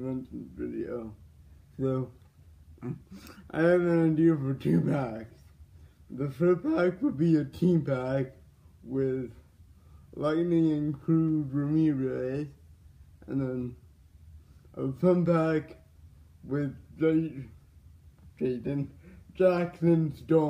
invention video. So I have an idea for two packs. The first pack would be a team pack with Lightning and Cruz Ramirez, and then a fun pack with J- Jaden Jackson